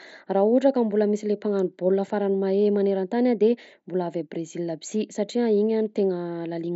raha ohatra ka mbola misy le mpagnano baolina farany mahay manerantany a de mbola avy Brezil aby si satria iny tena